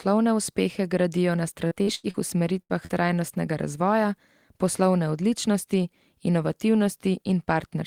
poslovne uspehe gradijo na strateških usmeritvah trajnostnega razvoja, poslovne odličnosti, inovativnosti in partnerstva.